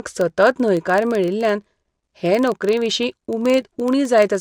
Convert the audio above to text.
सतत न्हयकार मेळिल्ल्यान हे नोकरेविशीं उमेद उणी जायत